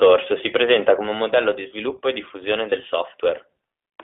Source si presenta come un modello di sviluppo e diffusione del software.